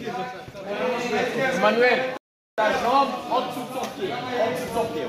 Manuel, ta jambe en dessous de son pied. En dessous de son pied,